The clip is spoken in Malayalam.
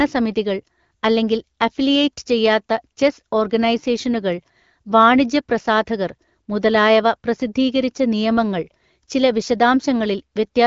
സമിതികൾ, അല്ലെങ്കിൽ അഫിലിയേറ്റ് ചെയ്യാത്ത ചെസ്സ് ഓർഗനൈസേഷനുകൾ, വാണിജ്യ പ്രസാധകർ മുതലായവ പ്രസിദ്ധീകരിച്ച നിയമങ്ങൾ ചില വിശദാംശങ്ങളിൽ